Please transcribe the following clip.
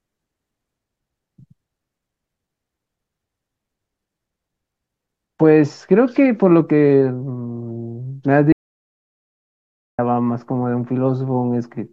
Pues creo que por lo que mm, me has va más como de un filósofo, un escritor.